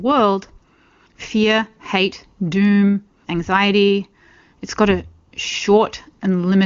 world fear, hate, doom, anxiety. It's got a short and